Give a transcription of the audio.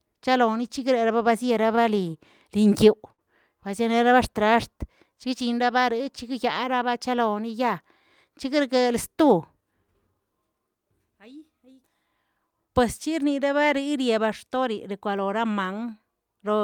chaloni chkriel babasiere bal li- lingyow, bazienele batraxt, chichin bare chiguiyaraꞌa achaloniya chikiriguelstwoꞌ, allialli pues chirni bareꞌe yigrieeꞌ baxtori kolora man,